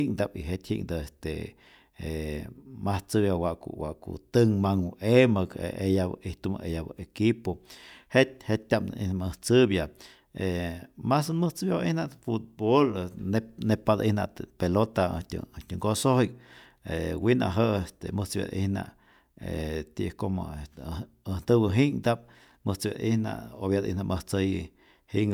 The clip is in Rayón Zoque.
y jetyji'knhtä este je majtzäpya wa'ku wa'ku tänhmanhu emäk, eyapä ijtumä eyapä equipo, jet jet'tya'mä't ij mäjtzäpya e mas mäjtzäpyapä't'ijna futbol, nep nepatä'ijna pelota äjtyä nkosoji'k e wina jä'ä mäjtzäpya't'ijna e ti'yäjkojmä je äj äj ntäwäji'knhta'p mäjtzäpya't'ijna, opyatä'ijna mäjtzäyi jinhä